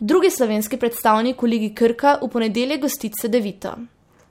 Drugi slovenski predstavnik v ligi Krka v ponedeljek gosti Cedevito.